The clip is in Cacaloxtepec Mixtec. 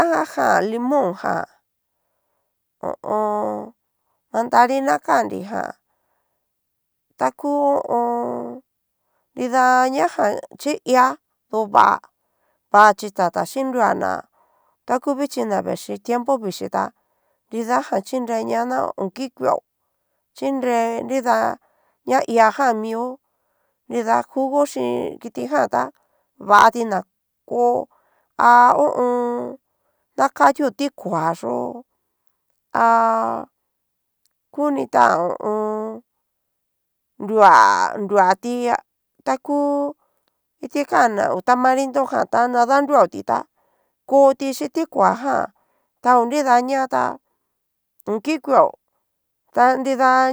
jan limón jan ho o on. mandarina kanrijan taku ho o n. nrida ña jan chí, i'a to va'a, va xhi tata chinrua ña ta ku vichi ña vaxhí tiemepo vixhí ta nridajan xhinreña na o ki kueo xhire nida ña ihajan mio nrida jugo xhi kitijan tá, vati na koo ha ho o on. na katio ti koa yo'o ha kunitan ho o on. nrua nruati ta ku kitikanna ngu tamarindojan tana danruaoti ta koti xhín ti koajan, tao nrida ña tá o ki kueo ta nrida